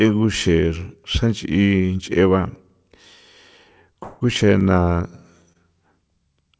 gushe xanch'i nch'eba kuxena